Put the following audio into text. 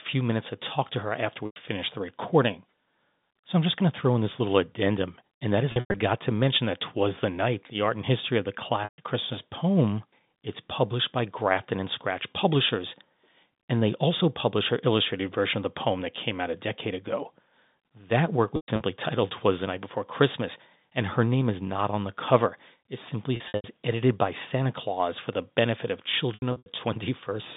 few minutes to talk to her after finished the recording. So I'm just going to throw in this little addendum. And that is, I forgot to mention that Twas the Night, the art and history of the classic Christmas poem, it's published by Grafton and Scratch Publishers. And they also publish her illustrated version of the poem that came out a decade ago. That work was simply titled Twas the Night Before Christmas, and her name is not on the cover. It simply says edited by Santa Claus for the benefit of children of the 21st